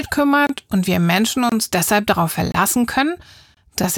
kümmert und wir Menschen uns deshalb darauf verlassen können, dass